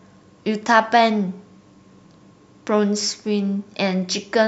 Uthapam Bratwurst and Chicken